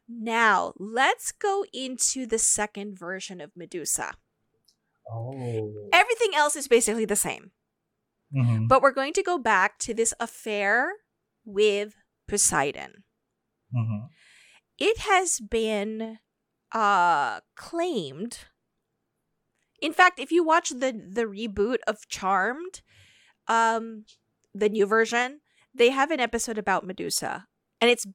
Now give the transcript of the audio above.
Now, let's go into the second version of Medusa. Oh. Everything else is basically the same. Mm-hmm. But we're going to go back to this affair with Poseidon. Mm-hmm. It has been uh, claimed. In fact, if you watch the, the reboot of Charmed, um, the new version, they have an episode about Medusa and it's